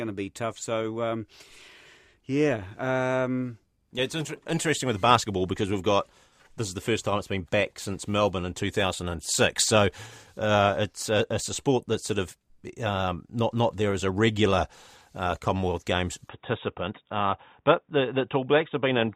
going to be tough. So um, yeah, um, yeah. It's inter- interesting with basketball because we've got this is the first time it's been back since Melbourne in 2006. So uh, it's a, it's a sport that's sort of um, not not there as a regular uh, Commonwealth Games participant. Uh, but the, the tall Blacks have been in